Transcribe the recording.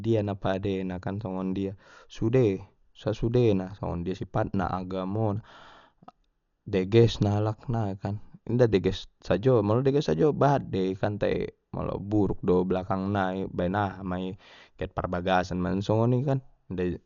idia na padena kan songon dia sude sasudena songon dia sifatna agamo na deges na alak nai kan inda deges sajo molo deges sajo bahat dei kan tai molo buruk do belakang nai baen aha mai get parbagason ma songoni kan inda jau